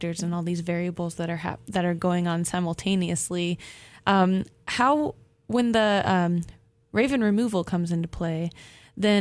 and all these variables that are hap- that are going on simultaneously. Um, how when the um, raven removal comes into play,